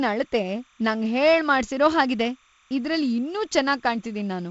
ಅಳತೆ ನಂಗ್‌ ಹೇಳ್ಮಾಡ್ಸಿರೋ ಹಾಗಿದೆ. ಇದ್ರಲ್ಲಿ ಇನ್ನೂ ಚೆನಾಗ್‌ ಕಾಣ್ತಿದೀನಿ ನಾನು.